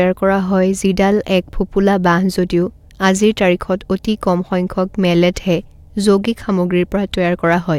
তৈয়াৰ কৰা হয় যিডাল এক ফোঁপোলা বাঁহ যদিও আজিৰ তাৰিখত অতি কম সংখ্যক মেলেটহে যৌগিক সামগ্ৰীৰ পৰা তৈয়াৰ কৰা হয়।